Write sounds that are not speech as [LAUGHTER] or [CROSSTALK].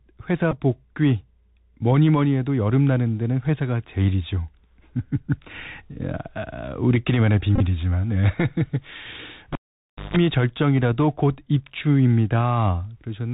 회사 복귀 뭐니 뭐니 해도 여름 나는 데는 회사가 제일이죠. [LAUGHS] 아, 우리끼리만의 비밀이지만 예. 폭염이 절정이라도 곧 입추입니다. 그러셨는데